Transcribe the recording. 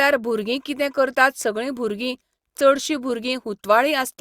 भुरगीं कितें करतात सगळीं भुरगीं, चडशीं भुरगीं हुतवाळी आसतात.